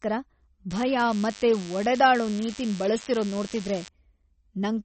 ಭಯ ಮತ್ತೆ ಒಡೆದಾಳೋ ನೀತಿನ್ ಬಳಸ್ತಿರೋದ್‌ ನೋಡ್ತಿದ್ರೆ ನಂಗ್‌